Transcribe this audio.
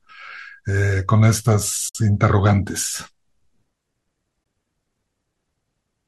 eh, con estas interrogantes.